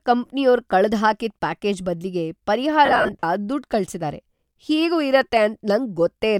ಕಂಪ್ನಿಯೋರ್ ಕಳ್ದ್ ಹಾಕಿದ್ ಪ್ಯಾಕೇಜ್ ಬದ್ಲಿಗೆ ಪರಿಹಾರ ಅಂತ ದುಡ್ಡ್‌ ಕಳ್ಸಿದಾರೆ! ಹೀಗೂ ಇರತ್ತೆ ಅಂತ ನಂಗ್‌ ಗೊತ್ತೇ